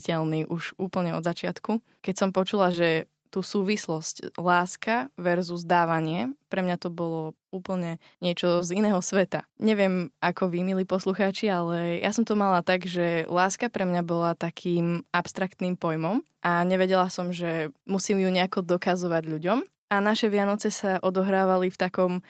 už úplne od začiatku. Keď som počula, že tú súvislosť láska versus dávanie, pre mňa to bolo úplne niečo z iného sveta. Neviem, ako vy, milí poslucháči, ale ja som to mala tak, že láska pre mňa bola takým abstraktným pojmom a nevedela som, že musím ju nejako dokazovať ľuďom. A naše Vianoce sa odohrávali v takom,